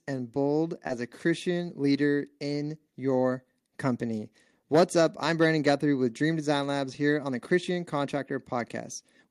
and bold as a Christian leader in your company. What's up? I'm Brandon Guthrie with Dream Design Labs here on the Christian Contractor Podcast,